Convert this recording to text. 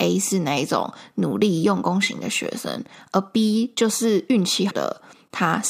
，A 是哪一种努力用功型的学生，而 B 就是运气得他